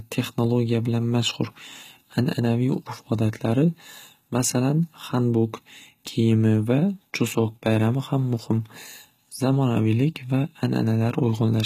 texnologiya bilan mashxur an'anaviy urf odatlari masalan hanbuk kiyimi va chusoq bayrami ham muhim zamonaviylik va an'analar uyg'unlashgan